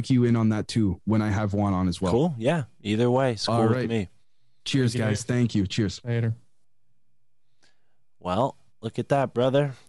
you in on that too when I have Juan on as well. Cool. Yeah. Either way, it's cool All right. with me. Cheers, Thank guys. You. Thank you. Cheers. Later. Well, look at that, brother.